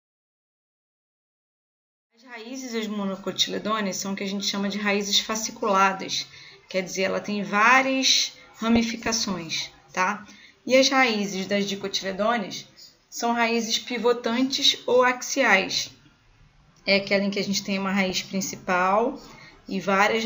em relação à raiz. É, as raízes das monocotiledôneas são o que a gente chama de raízes fasciculadas, quer dizer, ela tem várias ramificações, tá? E as raízes das dicotiledôneas são raízes pivotantes ou axiais, é aquela em que a gente tem uma raiz principal e várias